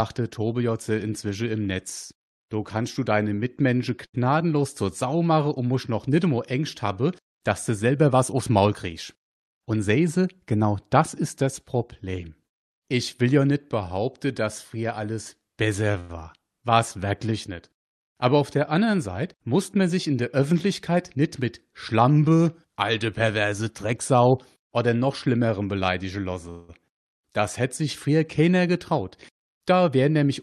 tobejotze inzwischen im Netz. Du kannst du deine Mitmenschen gnadenlos zur Sau machen und musst noch nicht einmal Angst haben, dass du selber was aufs Maul kriegst. Und seise, genau das ist das Problem. Ich will ja nicht behaupten, dass früher alles besser war. War es wirklich nicht. Aber auf der anderen Seite muss man sich in der Öffentlichkeit nicht mit Schlampe, alte perverse Drecksau oder noch schlimmerem beleidigen lassen. Das hätte sich früher keiner getraut. Da wäre nämlich